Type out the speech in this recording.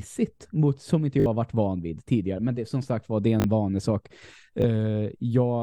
isigt mot som inte jag har varit van vid tidigare. Men det, som sagt var, det är en vanesak. Uh, jag